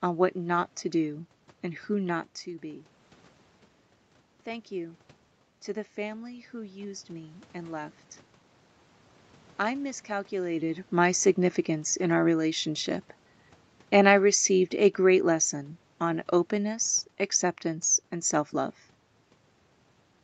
on what not to do and who not to be. Thank you to the family who used me and left, I miscalculated my significance in our relationship, and I received a great lesson on openness, acceptance, and self love.